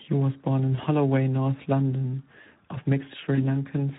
He was born in Holloway, North London, of mixed Sri